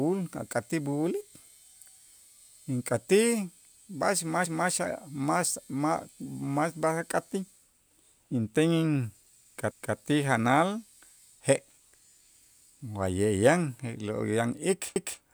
b'u'ul, ak'atij b'u'ul ink'atij b'a'ax max a' max ma' ma' ak'atij, inten ink'atij janal je' wa'ye' yan je'lo' yan ik